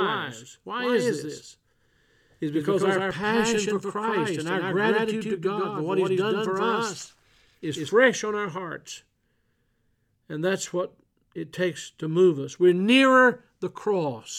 lives. Why is this? Is because our passion for Christ and our gratitude to God for what He's done for us is fresh on our hearts. And that's what it takes to move us. We're nearer the cross